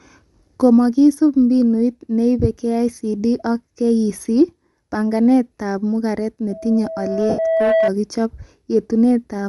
Komakisub mbinuitab neibe KICD ak KEC, banganetab mugaret netinye aliet ko kakichob, yetunetab